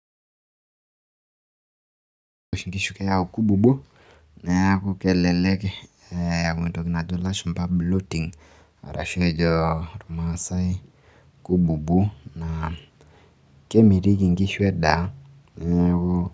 keyau kububuo, keyau entoki najo ilashumpa blooting, ashu ejo irmaasae kububuo. neeku kemitiki inkishu edaa. neeku